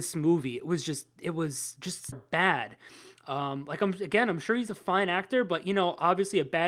this movie. It was just it was just bad. Um, like I'm again, I'm sure he's a fine actor, but you know, obviously a bad